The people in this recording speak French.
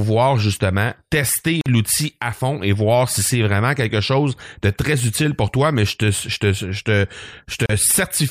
pouvoir justement tester l'outil à fond et voir si c'est vraiment quelque chose de très utile pour toi. Mais je te, je te, je te, certifie